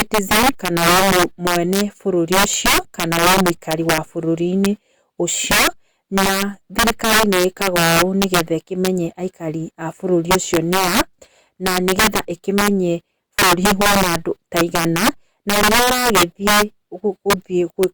citizen, kana wĩ mwene bũrũri ũcio, kana wĩ mwĩikari wa bũrũri-inĩ ũcio. Na, thirikari nĩ ĩkaga ũũ nĩgetha ĩkĩmenye aikari a bũrũri ũcio nĩa, na nĩgetha ĩkĩmenye bũrũri wĩna andũ taigana, na rĩrĩa ũragĩthiĩ